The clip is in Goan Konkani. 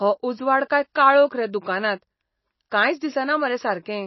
हो उजवाड काय काळोख रे दुकानांत, कांयच दिसना मरे सारकें.